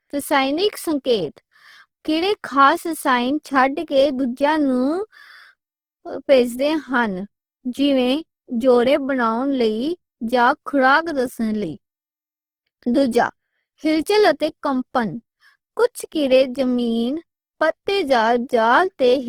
رسائنک سنکیت: کیڑے خاص رسائن چھڈ کے دوجیاں نوں پہنچاؤندے ہن۔ جیوں، جوڑے بناؤن لئی جاں خوراک دسن لئی۔ دوجا، ہلچل تے کمپن: کجھ کیڑے زمین یا جال تے